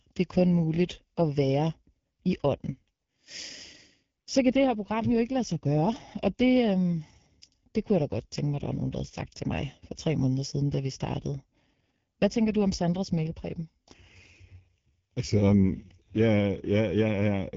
det er kun muligt at være i ånden. Så kan det her program jo ikke lade sig gøre, og det, øh, det kunne jeg da godt tænke mig, at der var nogen, der havde sagt til mig for tre måneder siden, da vi startede. Hvad tænker du om Sandras mailpræben? Altså, jeg, øhm, jeg, jeg er